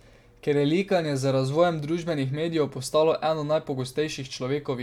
Ker je likanje z razvojem družbenih medijev postalo eno najpogostejših človekovih